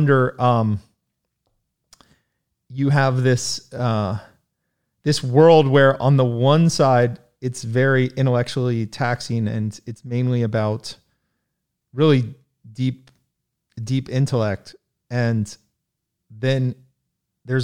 wonder. Um, you have this uh, this world where on the one side it's very intellectually taxing and it's mainly about really deep deep intellect and then there's